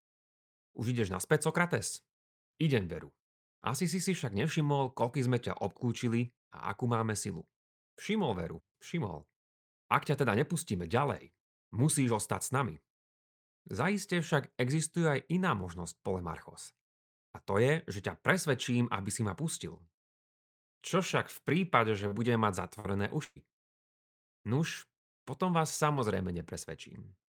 Už ideš naspäť, Sokrates? Idem, Veru. Asi si si však nevšimol, koľky sme ťa obklúčili a akú máme silu. Všimol, Veru, všimol. Ak ťa teda nepustíme ďalej, Musíš ostať s nami. Zaiste však existuje aj iná možnosť, Polemarchos. A to je, že ťa presvedčím, aby si ma pustil. Čo však v prípade, že bude mať zatvorené uši? Nuž, potom vás samozrejme nepresvedčím.